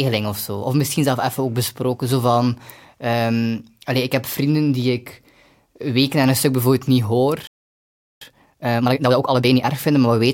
regeling of zo. Of misschien zelf even ook besproken, zo van. Um, ik heb vrienden die ik weken en een stuk bijvoorbeeld niet hoor. Eh, maar dat, dat, we dat ook allebei niet erg vinden, maar we weten